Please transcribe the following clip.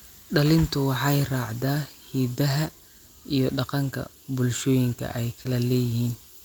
Dhalintu waxay raacdaa hiddaha iyo dhaqanka bulshooyinka ay kala leeyihiin.